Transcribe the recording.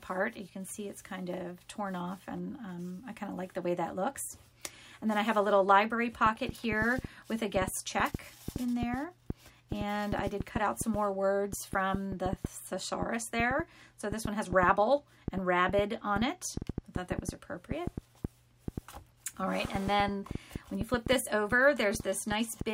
apart. You can see it's kind of torn off and um, I kind of like the way that looks. And then I have a little library pocket here with a guest check in there. And I did cut out some more words from the thesaurus there. So this one has rabble and rabid on it. I thought that was appropriate. All right, and then when you flip this over, there's this nice